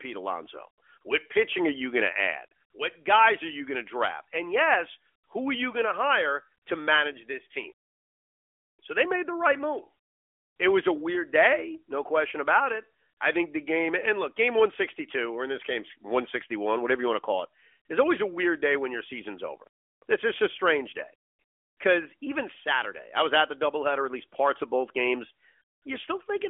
Pete Alonso? What pitching are you going to add? What guys are you going to draft? And yes, who are you going to hire to manage this team? So they made the right move. It was a weird day, no question about it. I think the game, and look, game 162, or in this game, 161, whatever you want to call it, is always a weird day when your season's over. It's just a strange day. Because even Saturday, I was at the doubleheader, at least parts of both games. You're still thinking